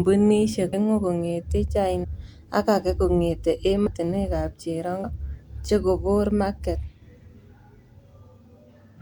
kampunidiek aengu kongete China ak ake kongete ematunwek ab cherongo chekobor maket.